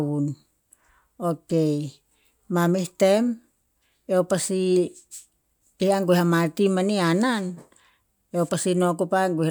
hun. Ok ma meh tem eo pasi, keh angue ama ti mani hanan, eo pasi no ko pa gue